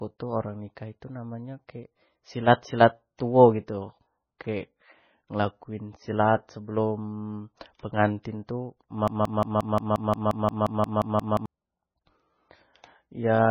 tuh orang nikah itu namanya kek silat-silat sebelum pengantin tuh mau ya